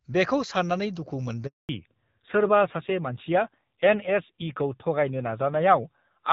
बेखौ सान्नानै दुखु मोन्दों दि सोरबा सासे मानसिया एन.एस.इ.खौ थगायनो नाजायानायाव